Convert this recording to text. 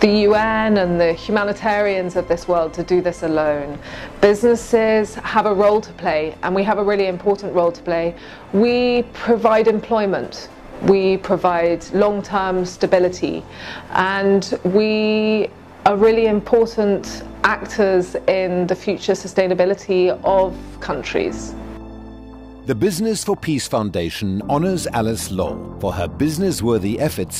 the UN and the humanitarians of this world to do this alone. Businesses have a role to play and we have a really important role to play. We provide employment we provide long-term stability and we are really important actors in the future sustainability of countries. The Business for Peace Foundation honours Alice Laugher for her business-worthy efforts